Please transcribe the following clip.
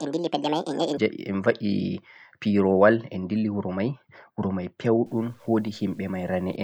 en dilli pelle may en yahi en ba'ii pirowol en dilli wuro may, wuro may pewɗum woodi himɓe mayrane